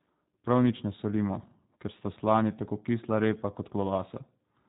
Prav nič ne solimo, ker sta slani tako kisla repa kot klobasa.